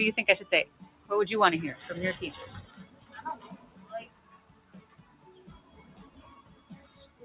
do you think I should say? What would you want to hear from your teachers? I don't know, like, school